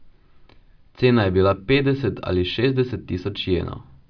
Cena je bila petdeset ali šestdeset tisoč jenov.